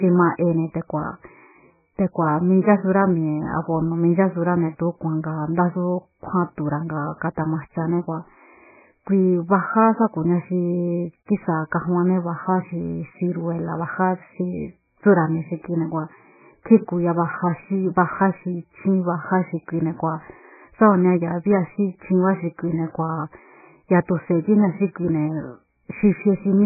xi ma'ene̱ te̱ku̱a̱, te̱ku̱a̱ minchásurá mi̱e̱ abono̱ minchásurane̱ tu̱úku̱a̱n nga ndású kjúán tura̱ nga kátamajchané kua̱ kui bajá sá ku̱nia xi kísa̱ kajunjané bajá xi siruela̱, bajá xi tsúra̱mi̱e̱ xi kine̱ kua̱ nkjín jku̱ya̱ baja xí, bajá xi chín bajá xi kuine̱ kua̱ sá ku̱nia ya̱a bajá xí chibá xi kuine̱ kua̱ a̱ tu̱se̱ bíéña xí kine̱. Xi fie si